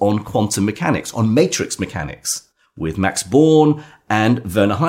on quantum mechanics, on matrix mechanics, with Max Born and Werner